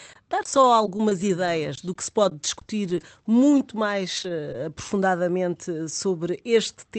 Dar só algumas ideias do que se pode discutir muito mais eh, aprofundadamente sobre este